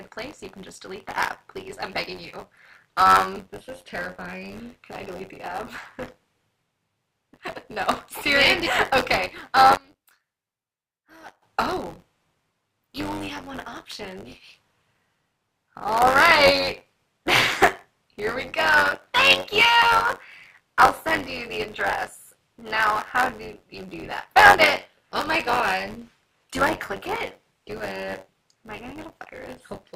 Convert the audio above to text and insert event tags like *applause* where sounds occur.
the place, you can just delete the app. Please, I'm begging you. Um, this is terrifying. Can I delete the app? *laughs* no, seriously. Okay. Um. Uh, oh, you only have one option. All right. *laughs* Here we go. Thank you. I'll send you the address. Now, how do you do that? Found it. Oh my god. Do I click it? Do it. Am I gonna get a virus? Hopefully.